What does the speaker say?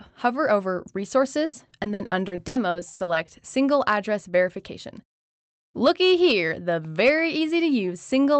hover over Resources and then under Demos, select Single Address Verification. Looky here, the very easy to use Single